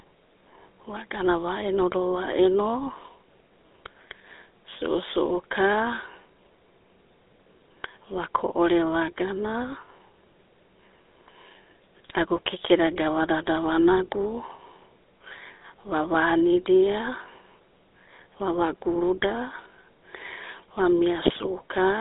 va'gana va'enodo va'eno su'usu'uka vako'ore, vagana ago'kekeda gavadada va'nagu va'vanidia, vavaguruda, vamia su'uka,